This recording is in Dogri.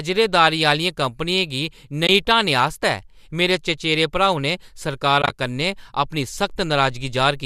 अजारेदारी आह्‌लियें कंपनियें गी नेईं हटाने आस्तै मेरे चचेरे भ्राऊ ने सरकारा कन्नै अपनी सख्त नराजगी जाह्‌र